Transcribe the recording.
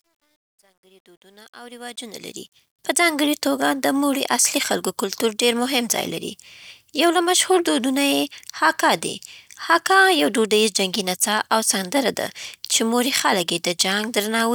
نیوزیلنډ ځانګړي دودونه او رواجونه لري، په ځانګړې توګه د موری اصلي خلکو کلتور ډېر مهم ځای لري. یو له مشهورو دودونو یې هاکا دی. هاکا یو دودیز جنګي نڅا او سندره ده چې موري خلک یې د جنګ، درناوي،